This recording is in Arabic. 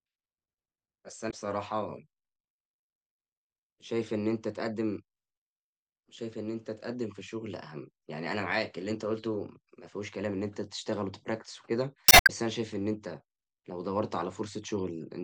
بس انا بصراحه شايف ان انت تقدم شايف ان انت تقدم في الشغل اهم يعني انا معاك اللي انت قلته ما فيهوش كلام ان انت تشتغل وتبراكتس وكده بس انا شايف ان انت لو دورت على فرصه شغل